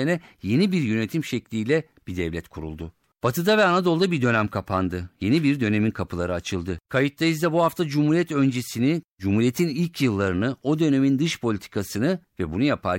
yeni bir yönetim şekliyle bir devlet kuruldu. Batıda ve Anadolu'da bir dönem kapandı. Yeni bir dönemin kapıları açıldı. Kayıttayız da bu hafta Cumhuriyet öncesini, Cumhuriyet'in ilk yıllarını, o dönemin dış politikasını ve bunu yaparken